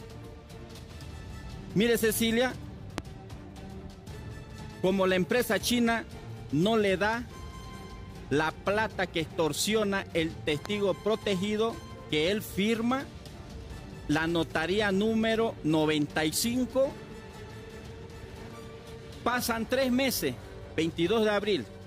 Mire Cecilia, como la empresa china no le da la plata que extorsiona el testigo protegido que él firma, la notaría número 95, pasan tres meses, 22 de abril,